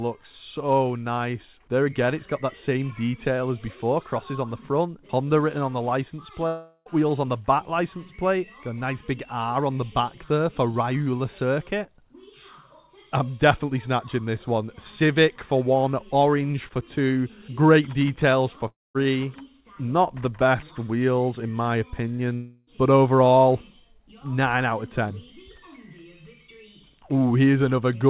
looks so nice. There again, it's got that same detail as before. Crosses on the front, Honda written on the license plate, Wheels on the back license plate. It's got a nice big R on the back there for Ryula Circuit. I'm definitely snatching this one. Civic for one, orange for two, great details for three not the best wheels in my opinion, but overall, 9 out of 10. Ooh, here's another good